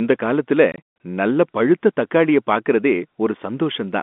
இந்த காலத்துல, நல்ல பழுத்த தக்காளிய பார்க்கிறதே ஒரு சந்தோஷம் தான்.